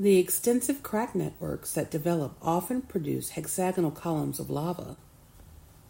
The extensive crack networks that develop often produce hexagonal columns of lava.